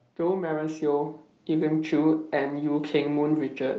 Jo Marion Seow Elim Chew and EU Keng Mun Richard